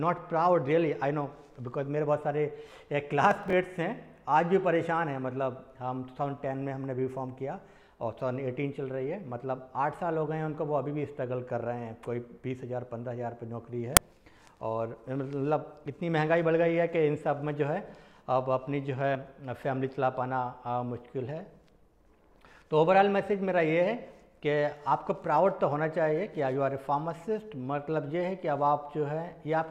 not proud really I know because मेरे बहुत सारे क्लासमेट्स uh, हैं आज भी परेशान हैं मतलब हम 2010 में हमने भी फॉर्म किया और थाउजेंड एटीन चल रही है मतलब आठ साल हो गए हैं उनको वो अभी भी स्ट्रगल कर रहे हैं कोई बीस हज़ार पंद्रह हज़ार पर नौकरी है और मतलब इतनी महंगाई बढ़ गई है कि इन सब में जो है अब अपनी जो है फैमिली चला पाना uh, मुश्किल है तो ओवरऑल मैसेज मेरा ये है कि आपको प्राउड तो होना चाहिए कि यू आर ए फार्मासिस्ट मतलब ये है कि अब आप जो है ये आपके